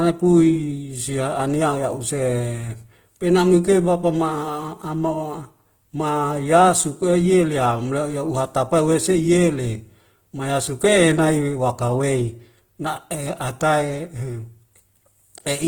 pui sia anea ya use pena muke bapa ma amoa ma yasuke yeleam la ya uhatapae uwei seiye le mayasuke nai wakawei na'e akai ehem e